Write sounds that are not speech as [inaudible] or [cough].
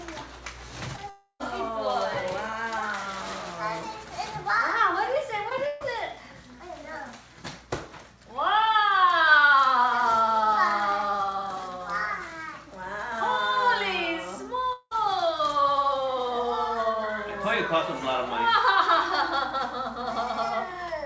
good boy. Wow. Wow, what is it? What is it? I know. Wow. Wow. Holy smokes. I cost us a lot of money. [laughs]